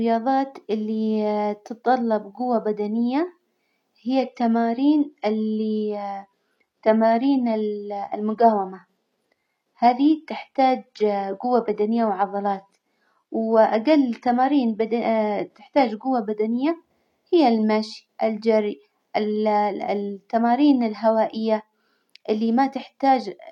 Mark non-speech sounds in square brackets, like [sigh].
الرياظات اللي تتطلب جوة بدنية هي التمارين اللي [hesitation] تمارين ال- المجاومة، هذي تحتاج جوة بدنية وعظلات، وأجل تمارين بد- تحتاج جوة بدنية هي المشي، الجري، ال- ال- التمارين الهوائية اللي ما تحتاج